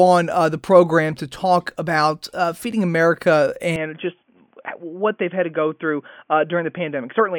on uh, the program to talk about uh, feeding America and just what they've had to go through uh, during the pandemic. Certainly,